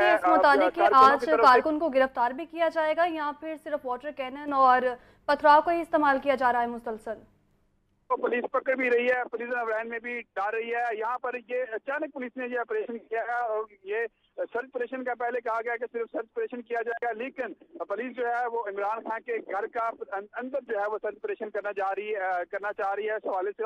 हैं इस मुताबिक कि आज कारकुन को गिरफ्तार भी किया जाएगा यहाँ फिर सिर्फ वाटर कैनन और पथराव का ही इस्तेमाल किया जा रहा है मुसलसल को तो पुलिस पकड़ भी रही है पुलिस वैन में भी डाल रही है यहाँ पर ये अचानक पुलिस ने ये ऑपरेशन किया है और ये सर्च ऑपरेशन का पहले कहा गया कि सिर्फ सर्च ऑपरेशन किया जाएगा लेकिन पुलिस जो है वो इमरान खान के घर का अं-, अंदर जो है वो सर्च ऑपरेशन करना जा रही है करना चाह रही है इस हवाले से